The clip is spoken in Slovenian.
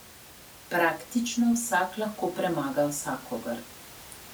Praktično vsak lahko premaga vsakogar.